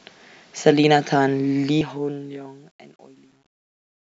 Selena Tan Lee Hoon Leong and Oi Lin